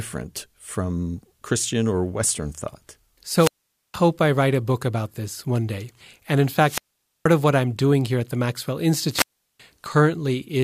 different from Christian or Western thought? So hope I write a book about this one day. And in fact, of what I'm doing here at the Maxwell Institute currently